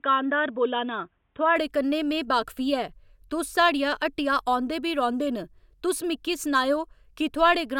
दकानदार बोल्ला नां थुआढ़े कन्नै में बाकफी ऐ तुस साढ़िया हट्टिया औंदे बी रौंह्दे न तुस मिकी सनाएओ कि थुआढ़े